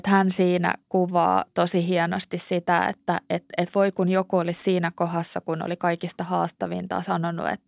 että hän siinä kuvaa tosi hienosti sitä, että et, et voi kun joku olisi siinä kohdassa, kun oli kaikista haastavinta sanonut, että